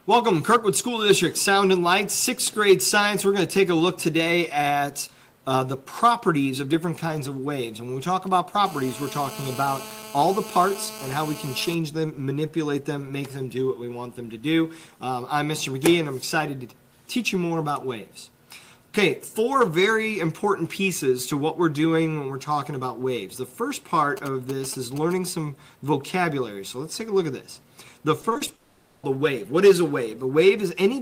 Welcome, Kirkwood School District, Sound and Light, sixth grade science. We're going to take a look today at uh, the properties of different kinds of waves. And when we talk about properties, we're talking about all the parts and how we can change them, manipulate them, make them do what we want them to do. Um, I'm Mr. McGee, and I'm excited to teach you more about waves. Okay, four very important pieces to what we're doing when we're talking about waves. The first part of this is learning some vocabulary. So let's take a look at this. The first a wave. What is a wave? A wave is any